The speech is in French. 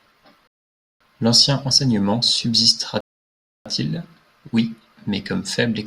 «L'ancien enseignement subsistera-t-il ?» Oui, mais comme faible